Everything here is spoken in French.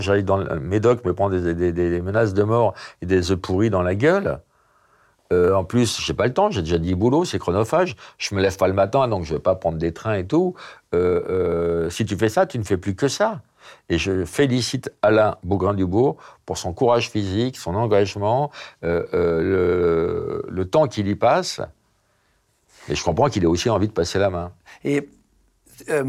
j'aille dans le Médoc me prendre des, menaces de mort et des œufs pourris dans la gueule euh, en plus, j'ai pas le temps, j'ai déjà dit boulot, c'est chronophage. Je me lève pas le matin, donc je vais pas prendre des trains et tout. Euh, euh, si tu fais ça, tu ne fais plus que ça. Et je félicite Alain Bougrain-Dubourg pour son courage physique, son engagement, euh, euh, le, temps qu'il y passe. Et je comprends qu'il ait aussi envie de passer la main. Et euh,